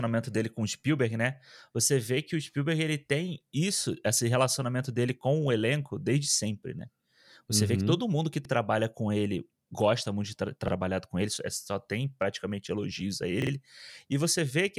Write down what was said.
dele com o Spielberg, né? Você vê que o Spielberg ele tem isso, esse relacionamento dele com o elenco desde sempre, né? Você uhum. vê que uhum. todo mundo que trabalha com ele gosta muito de ter trabalhado com ele, é só tem praticamente elogios a ele. E você vê que